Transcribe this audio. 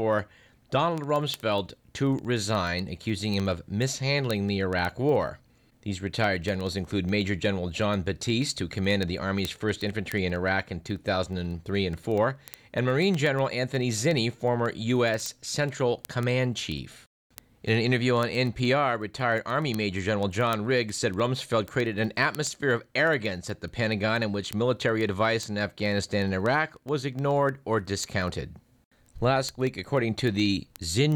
for Donald Rumsfeld to resign, accusing him of mishandling the Iraq War. These retired generals include Major General John Batiste, who commanded the Army's 1st Infantry in Iraq in 2003 and 4, and Marine General Anthony Zinni, former U.S. Central Command Chief. In an interview on NPR, retired Army Major General John Riggs said Rumsfeld created an atmosphere of arrogance at the Pentagon in which military advice in Afghanistan and Iraq was ignored or discounted. Last week, according to the